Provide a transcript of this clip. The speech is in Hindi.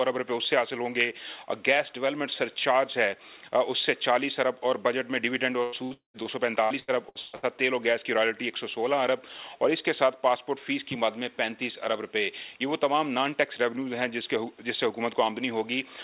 अरब रुपये उससे हासिल होंगे गैस सर चार्ज है उससे चालीस अरब और बजट में डिविडेंड और सूद दो सौ पैंतालीस अरब और साथ साथ तेल और गैस की रॉयल्टी एक सौ सोलह अरब और इसके साथ पासपोर्ट फ़ीस की मद में पैंतीस अरब रुपये ये वो तमाम नॉन टैक्स रेवन्यूज़ हैं जिसके जिससे हुकूमत को आमदनी होगी